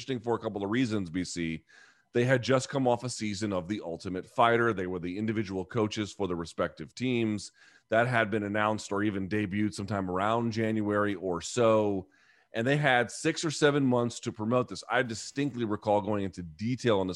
interesting for a couple of reasons, BC. They had just come off a season of The Ultimate Fighter. They were the individual coaches for the respective teams. That had been announced or even debuted sometime around January or so. And they had six or seven months to promote this. I distinctly recall going into detail on this